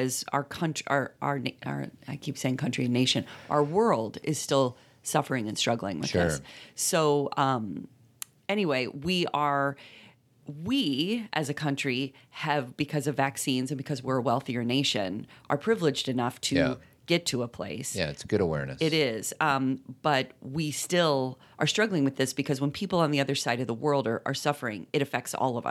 our country, our, our, our, I keep saying country and nation, our world is still suffering and struggling with sure. this. So, um, anyway, we are, we as a country have, because of vaccines and because we're a wealthier nation, are privileged enough to. Yeah. Get to a place. Yeah, it's good awareness. It is. Um, but we still are struggling with this because when people on the other side of the world are, are suffering, it affects all of